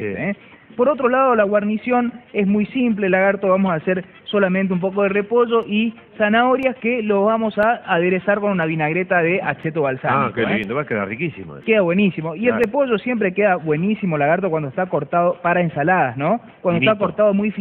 este. ¿eh? Por otro lado, la guarnición es muy simple, lagarto, vamos a hacer solamente un poco de repollo y zanahorias que lo vamos a aderezar con una vinagreta de aceto balsámico. Ah, qué ¿eh? lindo, va a quedar riquísimo. Queda buenísimo. Y el repollo siempre queda buenísimo, lagarto, cuando está cortado para ensaladas, ¿no? Cuando está cortado muy